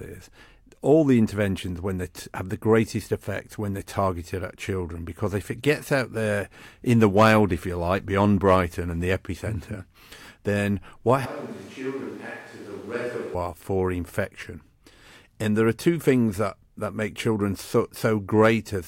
is all the interventions when they t- have the greatest effect when they're targeted at children because if it gets out there in the wild, if you like, beyond Brighton and the epicenter, then what happens is children act as a reservoir for infection. And there are two things that that make children so, so great